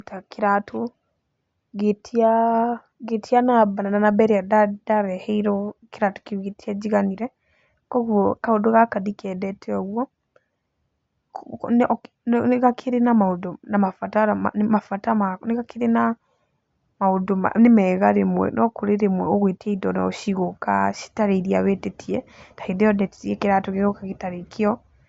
ta kĩratũ, ngĩtia namba na namba ĩrĩa ndareheirwo kĩratũ kĩu gĩtianjiganire, kuũguo kaũndu gaka ndikendete ũguo, nĩ gakĩrĩ na maũndũ na mabata magwo, nĩ gakĩrĩ na maũndũ nĩ mega rĩmwe no kũrĩ rĩmwe ũgũĩtia indo no cigũũka citarĩ iria wĩtĩtie, ta hĩndĩ ĩyo ndetirie kĩratũ gĩgoka gĩtarĩ kĩo